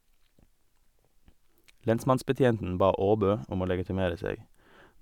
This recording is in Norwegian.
Lensmannsbetjenten bad Åbø om å legitimera seg ,